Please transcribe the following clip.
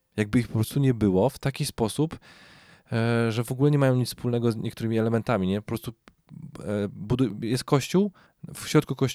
Jakby ich po prostu nie było w taki sposób, e, że w ogóle nie mają nic wspólnego z niektórymi elementami, nie? Po prostu e, jest kościół, w środku